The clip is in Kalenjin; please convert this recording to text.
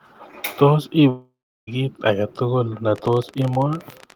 Tos i kit age tugul ne tos imwa